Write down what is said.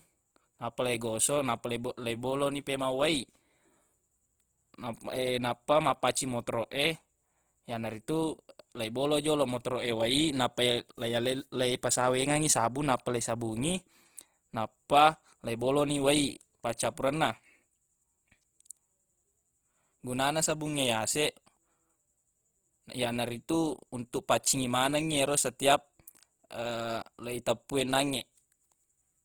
nappa leigosoq nappa leibo- leibolo ni pemeng wai nap- nappa mappacing motoroq e yanaritu leibolo joloq motoroq e wai nappa ya- leipasawengeng sabung nappa leisabungi nappa leibolo ni wai paccappurenna gunana sabungnge yaseq na yanaritu untuq paccingi manengi ero setiap leiteppu e nangnge.